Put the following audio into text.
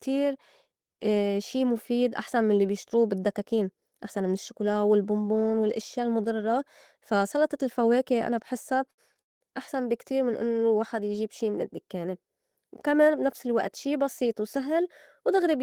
كتير شي مُفيد أحسن من الّي بيشترو بالدّكاكين أحسن من الشّوكولا والبونبون والإشيا المُضرّة. فا سلطة الفواكة أنا بحسّا أحسن بي كتير من إنّو الواحد يجيب شي من الدكّانة وكمان بنفس الوئت شي بسيط وسهل ودغري